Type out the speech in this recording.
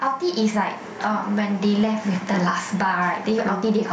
ulti is like uh when they left with the last bar right then you ulti they confirm